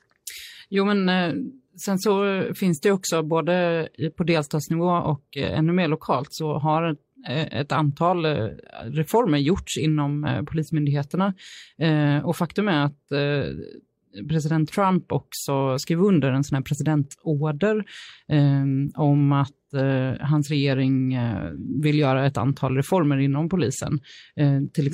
Jo, men eh, Sen så finns det också både på delstatsnivå och eh, ännu mer lokalt så har eh, ett antal eh, reformer gjorts inom polismyndigheterna. Och faktum är att president Trump också skrev under en sån här presidentorder om att hans regering vill göra ett antal reformer inom polisen. till